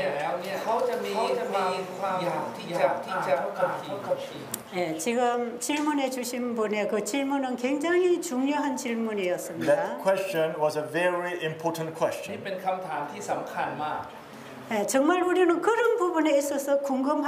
แล้วเนี่ยเขาจะมีความอยากที่จะอ่านพระคัมภีร์예지금질문해주신분의그질문은굉장히중요한질문이었습니다 That question was a very important question. 예정말우리는그런부분에있어서궁금하